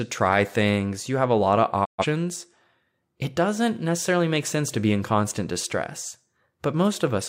try things, you have a lot of options. It doesn't necessarily make sense to be in constant distress, but most of us